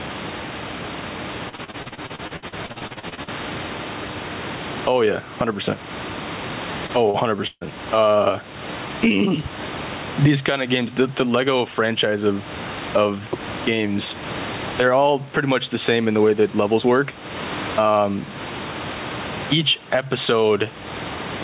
Oh yeah, 100%. Oh, 100%. Uh these kind of games, the, the Lego franchise of of games, they're all pretty much the same in the way that levels work. Um each episode